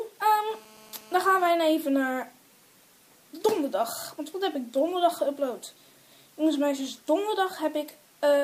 Ehm, dan gaan wij even naar donderdag. Want wat heb ik donderdag geüpload? Jongens en meisjes, donderdag heb ik